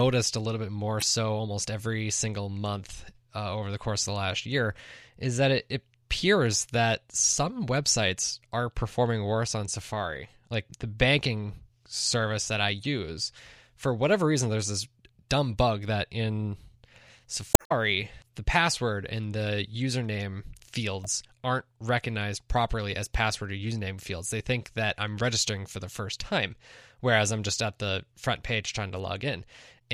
noticed a little bit more so almost every single month uh, over the course of the last year is that it, it appears that some websites are performing worse on Safari. Like the banking service that I use, for whatever reason, there's this dumb bug that in Safari, the password and the username fields aren't recognized properly as password or username fields. They think that I'm registering for the first time, whereas I'm just at the front page trying to log in.